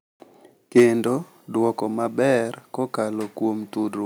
Kendo duoko maber kokalo kuom tudruok